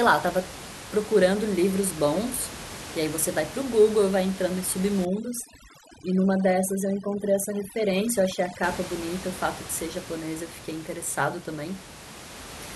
lá, eu tava procurando livros bons. E aí você vai pro Google, vai entrando em submundos. E numa dessas eu encontrei essa referência. Eu achei a capa bonita, o fato de ser japonês, eu fiquei interessado também.